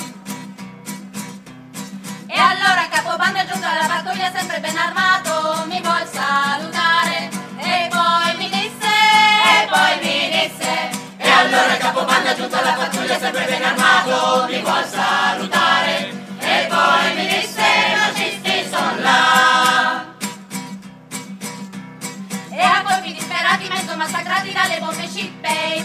fa salutare e poi mi disse nazisti sono là. E a colpi disperati mezzo massacrati dalle bombe scippe i